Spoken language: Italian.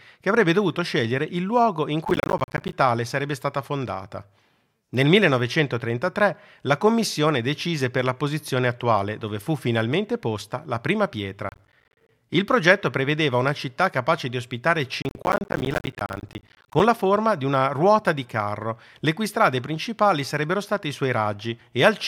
che avrebbe dovuto scegliere il luogo in cui la nuova capitale sarebbe stata fondata. Nel 1933 la commissione decise per la posizione attuale, dove fu finalmente posta la prima pietra. Il progetto prevedeva una città capace di ospitare 50.000 abitanti, con la forma di una ruota di carro, le cui strade principali sarebbero state i suoi raggi e al